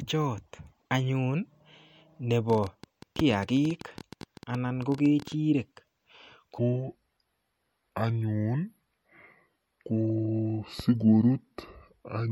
anyun nebo kiyakik anan ko kechirek ko anyun ko sikorut